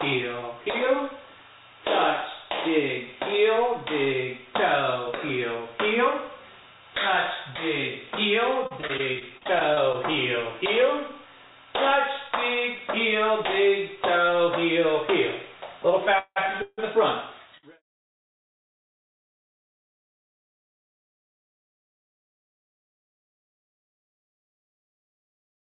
heel, heel touch, dig, heel, dig, toe, heel, heel. Touch, dig, heel, dig, toe, heel, heel. Touch, dig, heel, dig, toe, heel, heel. A little faster to the front. Ready, go. And a one, and a two, and a three, and a four.